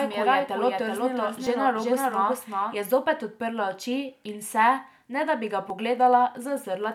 Zmeraj, ko ji je telo trznilo že na robu sna, je zopet odprla oči in se, ne da bi ga pogledala, zazrla